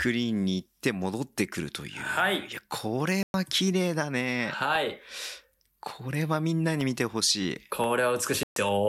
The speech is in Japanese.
クリーンに行って戻ってくるという。はい、いや、これは綺麗だね。はい。これはみんなに見てほしい。これは美しいすよ。